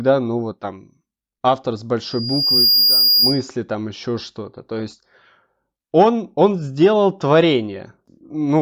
когда, ну, вот там, автор с большой буквы, гигант мысли, там еще что-то. То есть он, он сделал творение. Ну,